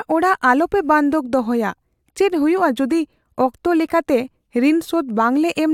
ᱚᱲᱟᱜ ᱟᱞᱚᱯᱮ ᱵᱟᱱᱫᱷᱚᱠ ᱫᱚᱦᱚᱭᱟ ᱾ ᱪᱮᱫ ᱦᱩᱭᱩᱜᱼᱟ ᱡᱩᱫᱤ ᱚᱠᱛᱚ ᱞᱮᱠᱟᱛᱮ ᱨᱤᱱ ᱥᱳᱫᱷ ᱵᱟᱝᱞᱮ ᱮᱢ